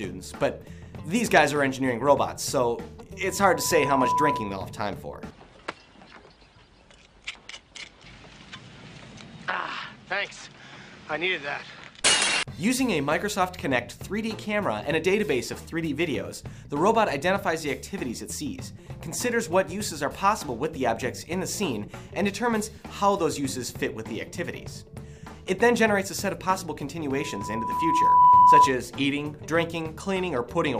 students, but these guys are engineering robots, so it's hard to say how much drinking they'll have time for. Ah, thanks. I needed that. Using a Microsoft Kinect 3D camera and a database of 3D videos, the robot identifies the activities it sees, considers what uses are possible with the objects in the scene, and determines how those uses fit with the activities. It then generates a set of possible continuations into the future, such as eating, drinking, cleaning, or putting